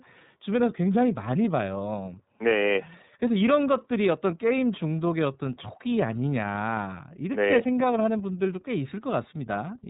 주변에서 굉장히 많이 봐요. 네. 그래서 이런 것들이 어떤 게임 중독의 어떤 초기 아니냐 이렇게 네. 생각을 하는 분들도 꽤 있을 것 같습니다.